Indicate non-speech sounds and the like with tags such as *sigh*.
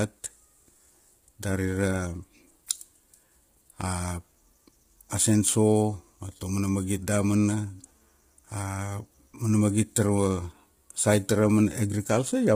dari ra *hesitation* a senso, ba taumana magit damana, *hesitation* aumana magit tara, sait tara mana agriculture,